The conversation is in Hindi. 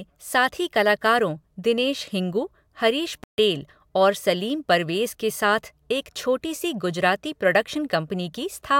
साथी कलाकारों दिनेश हिंगू, हरीश पटेल और सलीम परवेज के साथ एक छोटी सी गुजराती प्रोडक्शन कंपनी की स्थापना